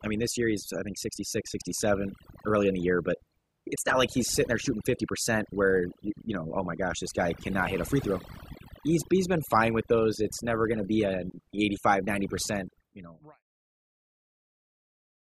I mean, this year he's, I think, 66, 67 early in the year, but it's not like he's sitting there shooting 50% where, you, you know, oh my gosh, this guy cannot hit a free throw. He's, he's been fine with those. It's never going to be an 85, 90%, you know, right. borderline automatic. It's not going to happen.